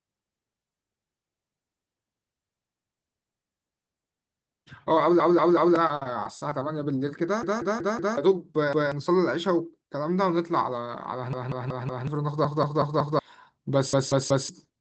اه قبل قلبي يوم كده على الساعة 8 بالليل كده آه، يعني يا دوب آه، نصلي العشاء والكلام ده ونطلع على على هناك على طول نسافر ناخد العربيات ونمشي بس الأول بس